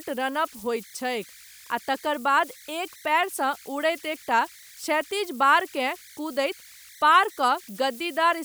run up होइत छैक, आ तकर बाद एक पयरसँ उड़ैत एकटा क्षैतिज बारकेँ कूदैत, पारकऽ, गद्दीदार